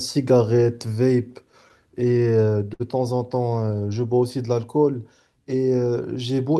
cigarettes, vape. Et euh, de temps en temps, euh, je bois aussi de l'alcool. Et euh, j'ai beau